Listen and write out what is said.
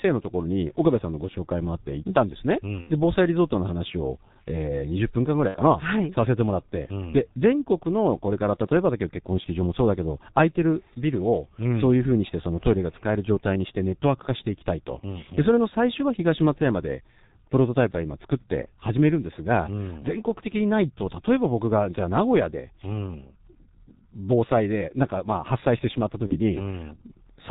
生のところに岡部さんのご紹介もあって行ったんですね、うん、で防災リゾートの話を、えー、20分間ぐらかな、はい、させてもらって、うん、で全国のこれから例えばだけど結婚式場もそうだけど空いてるビルをそういうふうにしてそのトイレが使える状態にしてネットワーク化していきたいと、でそれの最初は東松山でプロトタイプは今作って始めるんですが、全国的にないと例えば僕がじゃあ名古屋で、防災でなんかまあ発災してしまった時に、埼